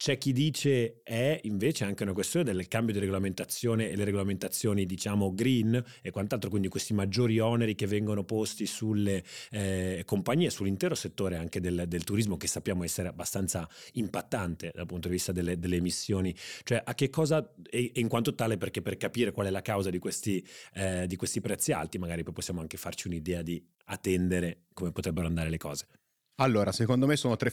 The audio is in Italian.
C'è chi dice è invece anche una questione del cambio di regolamentazione e le regolamentazioni diciamo green e quant'altro, quindi questi maggiori oneri che vengono posti sulle eh, compagnie, sull'intero settore anche del, del, turismo che sappiamo essere abbastanza impattante dal punto di vista delle, delle emissioni, cioè a che cosa e, e, in quanto tale perché per capire qual è la causa di questi, eh, di questi prezzi alti magari poi possiamo anche farci un'idea di attendere come potrebbero andare le cose? Allora, secondo me sono tre